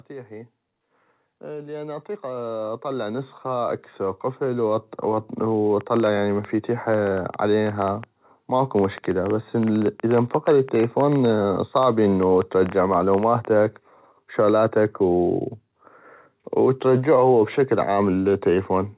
مفاتيحي لان اطيق اطلع نسخة اكسغ قفل واطلع مفيتيح عليها ماكو مشكلة بس اذا انفقد التلفون صعبي انو ترجع معلوماتك شغلاتك وترجعو هو بشكل عام التلفون